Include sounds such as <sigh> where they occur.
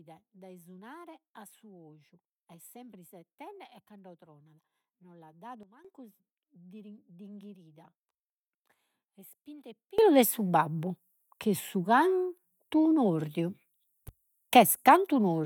dae su nare a <hesitation> est sempre isettende e cando tronat. No l'at dadu mancu <hesitation> din- dinghirida, est pint'e pilu de su babbu, ch'est sun cantu un'orriu, ch'est cantu un orriu